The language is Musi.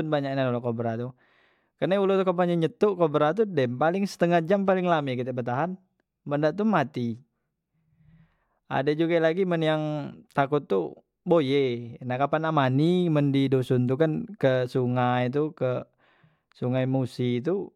banyak nian ulo kobra tu, karne ulo kobra nye nyetok kobra tu dem paling setangah jam paling lame kite betahan men dak tu mati ade juge lagi men yang takot tu boye, nah kapan nak mandi men di doson tu kan ke sungai tu ke sungai musi tu